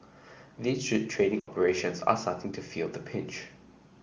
these trading operations are starting to feel the pinch